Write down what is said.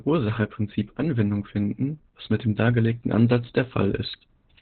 Verursacherprinzip Anwendung finden, was mit dem dargelegten Ansatz der Fall ist.